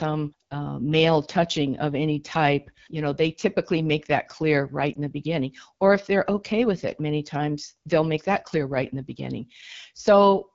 some uh, male touching of any type, you know, they typically make that clear right in the beginning. Or if they're okay with it, many times they'll make that clear right in the beginning. So